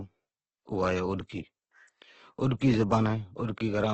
اوا ہے اوڈکی۔ اوڈکی زبان ہے، گھرام